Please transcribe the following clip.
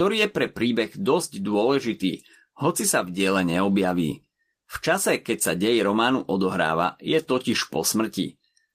ktorý je pre príbeh dosť dôležitý, hoci sa v diele neobjaví. V čase, keď sa dej románu odohráva, je totiž po smrti.